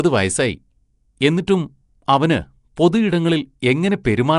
വയസ്സായി, എന്നിട്ടും അവന് പൊതുയിടങ്ങളില്‍ എങ്ങനെ